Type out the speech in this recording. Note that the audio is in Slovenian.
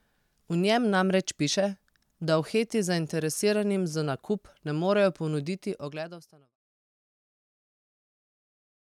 V njem namreč piše, da v Heti zainteresiranim za nakup ne morejo ponuditi ogledov stanovanja, ker je to zasedeno.